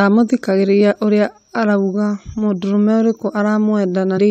Ndamuthikagiriria ũria arauga mũndũrũme ũriku aramwenda na agĩrĩrwe